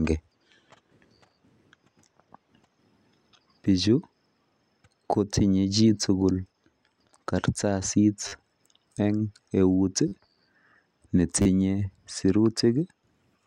bichu kotinye chitukul kartasit en uet netinye sirutik